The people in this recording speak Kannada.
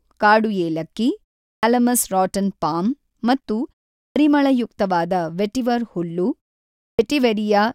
ಕಾಡು ಏಲಕ್ಕಿ, ಕ್ಯಾಲಮಸ್‌ ರಾಟನ್ ಪಾಮ್ ಮತ್ತು ಪರಿಮಳಯುಕ್ತವಾದ ವೆಟಿವರ್ ಹುಲ್ಲು, ವೆಟಿವೆರಿಯಾ